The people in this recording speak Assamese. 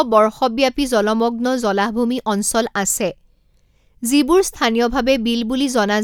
বৰ্ষব্যাপী জলমগ্ন জলাহভূমি অঞ্চল আছে, যিবোৰ স্থানীয়ভাৱে বিল বুলি জনা